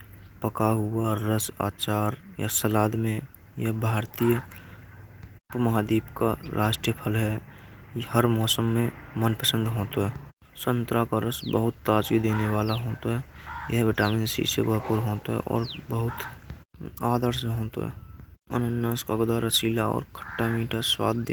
पको हुआ रस, अचार या सलाद में यह भारतीय महाद्वीप का राष्ट्रीय फल है। यह हर मौसम में मनपसंद होता है। संतरा का रस बहुत ताज़गी देने वाला होता है। यह विटामिन सी से भरपूर होता है। और बहुत आदर्श का होता है। अनानास का रस रसीला और कड़ा स्वाद